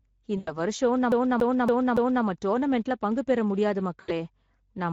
வருஷம் நாம டோர்னமென்ட்ல பங்கு பெற முடியாது, மக்களே. நாம